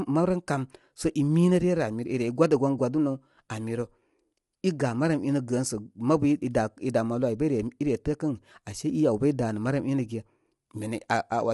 marəm ‘kam sə i minə re rə ami. I re i gwadə gwan gwadunu ami rə. I ga marəm inə gəəsə, mabu ida i dá malu ay bə ireren əəkə ən ashe i aw bə i dá nə marəm inə ge. Mene aa, aa